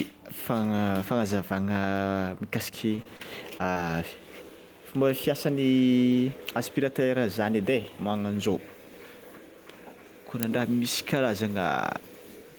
Fagna- fagnazavagna mikasiky fomba fiasan'ny aspirateur zany edy e magnanzô, ko nandraha misy karazagna